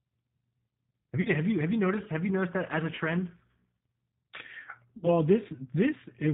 Have you have you have you noticed have you noticed that as a trend? Well, this this